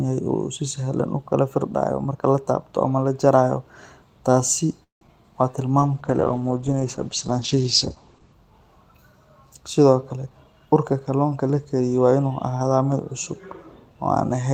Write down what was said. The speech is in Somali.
yahay oo uu si sahlan u kala firdhayo marka la taabto ama la jarayo, taasi waa tilmaam kale oo muujinaysa bislaanshihiisa. Sidoo kale, urka kalluunka la kariyey waa inuu ahaadaa mid cusub oo aan ahayn